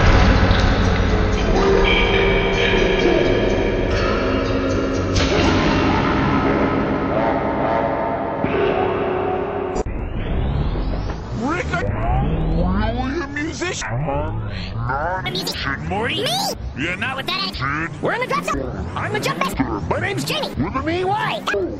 Morty? Me! You're not with that We're in the club. I'm the jump master. My name's Jenny. With me? Why?